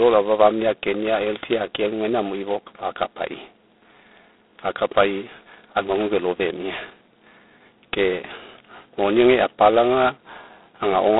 aloafa, ake ania, akeagu, gaina amai fakapai. Fakapai aguagu velo femia. Ke moni ega apala ga, agao